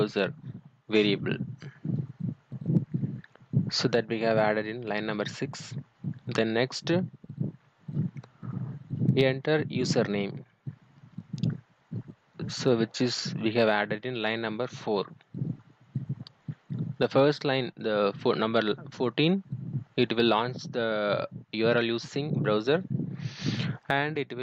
browser variable so that we have added in line number 6 then next we enter username so which is we have added in line number 4 the first line the for, number 14 it will launch the url using browser and it